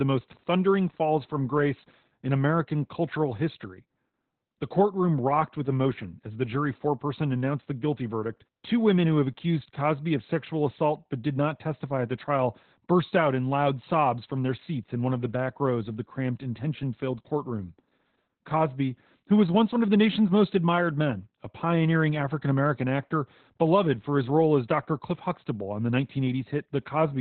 the most thundering falls from grace in American cultural history. The courtroom rocked with emotion as the jury foreperson announced the guilty verdict. Two women who have accused Cosby of sexual assault but did not testify at the trial burst out in loud sobs from their seats in one of the back rows of the cramped and tension filled courtroom. Cosby, who was once one of the nation's most admired men, a pioneering African American actor, beloved for his role as Dr. Cliff Huxtable on the 1980s hit The Cosby